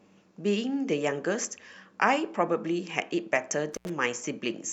being the youngest I probably had it better than my siblings